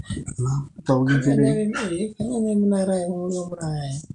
hakikisha keisafi uwueji niwokunye enkare, taaku safi na nibak enkare niwok